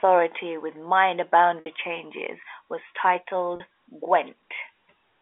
authority, with minor boundary changes, was titled Gwent.